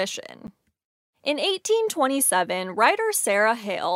tradition. In 1827, writer Sarah Hale,